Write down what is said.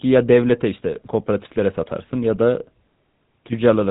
ya devlete işte kooperatiflere satarsın ya da tüccarlara